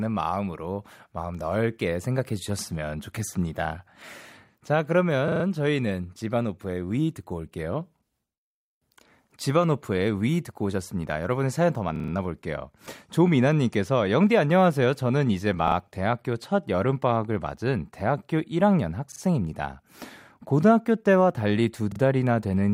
마음으로 마음 넓게 생각해 주셨으면 좋겠습니다. 자, 그러면 저희는 지바노프의 위 듣고 올게요. 지바노프의 위 듣고 오셨습니다. 여러분의 사연 더 만나볼게요. 조미나님께서 영디 안녕하세요. 저는 이제 막 대학교 첫 여름방학을 맞은 대학교 1학년 학생입니다. 고등학교 때와 달리 두 달이나 되는